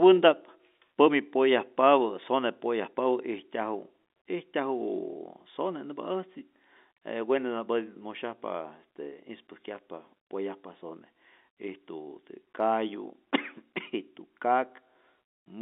Kopänta'p pämi poyajpapä, sone poyajpapä ijtyaju ijtyajuuu sone nämpa äjtzi' e weneta'mpätit musyajpa este ispäjkyajpa poyajpa sone, ijtu je kayu, ijtu kak,